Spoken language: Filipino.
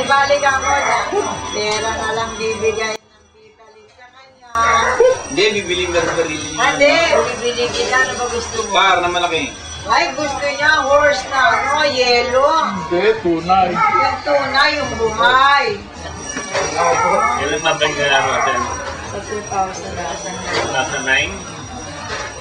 balik ako na. Pera na lang bibigay ng pipalit sa kanya. Hindi, bibili ng barila. Hindi, bibili kita ano ba gusto mo? Par na malaki. Ay, gusto niya horse na ano, yelo. Hindi, tunay. Yung tunay, yung bumay. Opo. Ilan na bag na lang natin? Sa 2009. 2009?